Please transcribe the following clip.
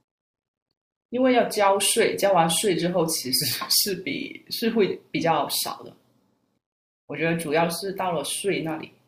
因为要交税，交完税之后其实 是比是会比较少的。我觉得主要是到了税那里。